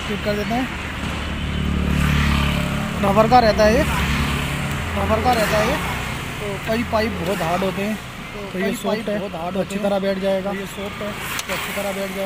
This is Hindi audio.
फिट कर देते हैं रबर का रहता है ये तो कई पाइप बहुत हार्ड होते हैं तो ये सॉफ्ट है तो अच्छी तरह बैठ जाएगा